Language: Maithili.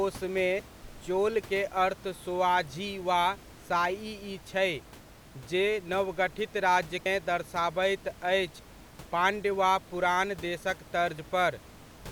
कोशमे चोल के अर्थ सोआझी वा साइइ छै जे नवगठित राज्यकेँ दर्शाबैत अछि, पांड्य वा पुरान देशक तर्ज पर।